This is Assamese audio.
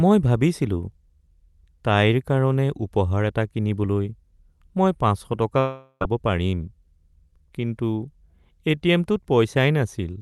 মই ভাবিছিলো তাইৰ কাৰণে উপহাৰ এটা কিনিবলৈ মই ৫০০ টকা উলিয়াব পাৰিম, কিন্তু এ.টি.এম.টোত পইচাই নাছিল।